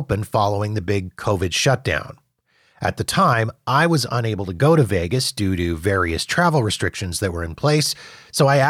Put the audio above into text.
following the big COVID shutdown. At the time, I was unable to go to Vegas due to various travel restrictions that were in place, so I